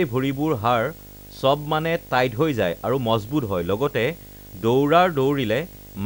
ভৰিবোৰ হাড় সবমানে টাইট হৈ যায় আৰু মজবুত হয় লগতে দৌৰাৰ দৌৰিলে